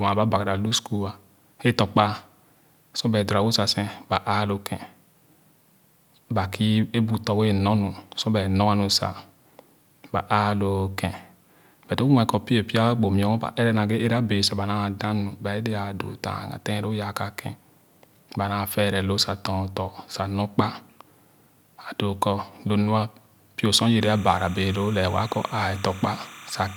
wene ba bagara lu school ē tɔ̄kpa sor baɛ dora wo sa sa ba aalo kèn ba kii ē bu tɔ̄ wɛɛ nor nu sor baɛ nor nu sa ba aalo kèn but o muɛ kɔ pie pya gbo muiɔgɔn ba ɛrɛ na-ghe ara bee sa ba naa dā nu bèè ē le a doo tanga tén loo yaa ka kén ba naa fɛrɛloo sa tɔn tɔ̄ sa nor kpa ba doo kɔ lo ma pie sor yere baara béé loo lɛɛ waa kɔ o āā tɔ̄kpa sa